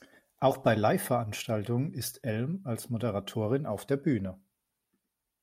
Auch bei Live-Veranstaltungen ist Elm als Moderatorin auf der Bühne.